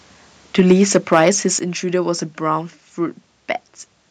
to Li's surprise his intruder was A brown fruit bat